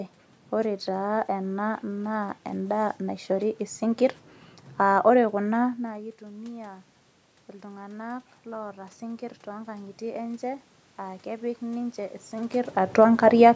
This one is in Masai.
ore taa ena naa endaa naishori isinkirr, ah ore kuna na kitumia iltung'anak loota sinkir tonkang'itie enche, akepik ninche isinkirr atua nkariak